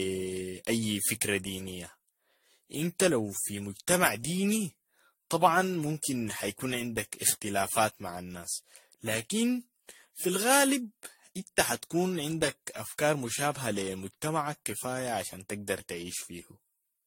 بأي فكرة دينية. أنت لو في مجتمع ديني طبعاً ممكن حيكون عندك اختلافات مع الناس، لكن في الغالب أنت حتكون عندك أفكار مشابهة لمجتمعك كفاية عشان تقدر تعيش فيو.